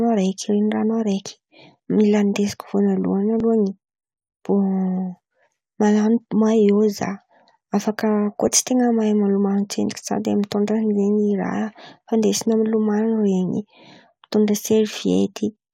raiky reniran̈o araiky. Mila andesiko voalalohan̈y aloha ny bô- man̈ano maiô zah, afaka koa tsy ten̈a mahay milomano tsendriky zah, de mitôndra zen̈y raha fandesina miloman̈o iren̈y, mitondra serviety